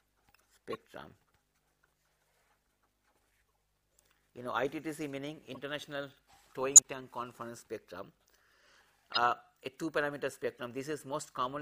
spectrum. You know ITTC meaning International towing tank conference spectrum, uh, a two parameter spectrum. This is most commonly